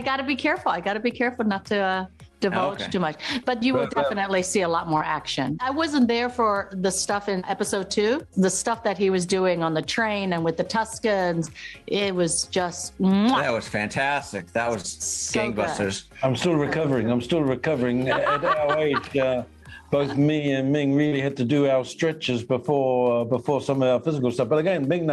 got to be careful. I got to be careful not to uh, divulge okay. too much, but you will definitely see a lot more action. I wasn't there for the stuff in episode two, the stuff that he was doing on the train and with the Tuskens. It was just mwah. that was fantastic. That was so gangbusters. Good. I'm still recovering. I'm still recovering at, our age. Uh, both me and Ming really had to do our stretches before uh, before some of our physical stuff. But again, Ming-Na